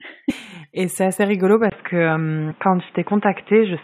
et c'est assez rigolo parce que quand je t'ai contactée, je ne